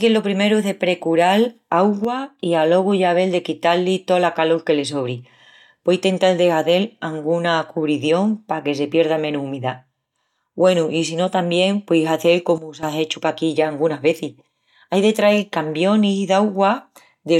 lo primeru es de precural augua i alogu ya vel de quitá-li tola calol que le sobri. Pueis tental de hazel anguna cubrición paque se pierda menus umidá. Gúenu, i si no tamién pueis hazel comu s'á hechu paquí ya angunas vezis. Ai de trael cambionis d'augua de